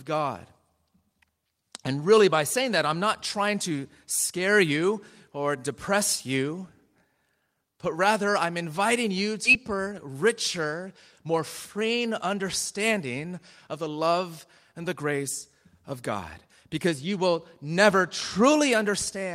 God? And really, by saying that, I'm not trying to scare you or depress you, but rather I'm inviting you to deeper, richer, more freeing understanding of the love and the grace of God. Because you will never truly understand